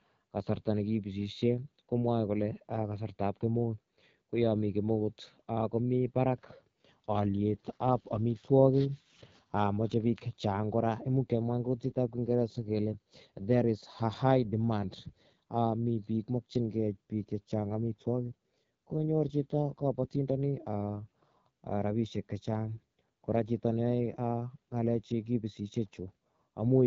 kasarta ne kipisishe ko mwae kole kasarta ap kemeut. Ko ya mi kemeut ko mi parak aliet ap amitwogik. Mache piik che chang' kora imuch kenwa eng' kutit ap kingeresa kele there is a high demand. Mi pik, makchingei pik che chang' amitwogik konyorchingei kapatindani rapishek che chang'. Kora chito ne yae ng'alek chu kipisishe chu, amu